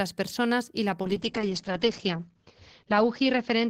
las personas y la política y estrategia. La UGI, referente